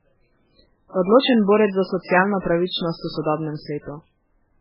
Odločen borec za socialno pravičnost v sodobnem svetu.